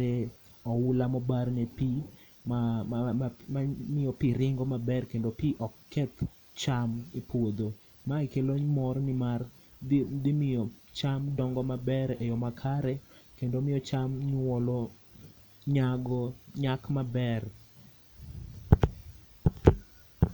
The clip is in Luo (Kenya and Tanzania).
oula mobar ne pii ma ,mamiyo pii ringo maber kendo pii ok keth cham e puodho. Mae kelo mor nimar dhi miyo cham dongo maber e yoo makare kendo miyo cham nyuolo, nyago, nyak maber